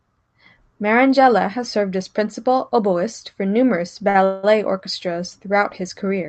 Marangella has served as principal oboist for numerous ballet orchestras throughout his career.